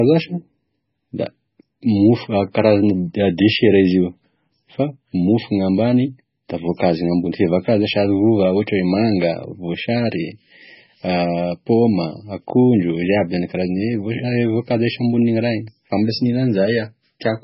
zasha da mofo a karazana desera izy io fa mofo gn'ambany da vakazo gn'ambony, fa izy vakazo sa da azo ovaova ohatra hoe manga, voasary, poma, akondro, izay aby zany e karazan'e voas- vakazo ahisy ambonin'igny raha igny fa mbola tsy nihina aniza iaho tiàko